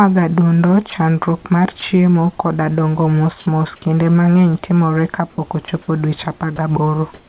mag adundo, chandruok mar chiemo, koda dongo mos mos, kinde mang'eny timore kapok ochopo dweche 18.